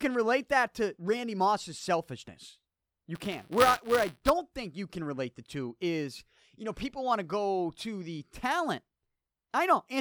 can relate that to Randy Moss's selfishness. You can. Where I, where I don't think you can relate the two is, you know, people want to go to the talent. I know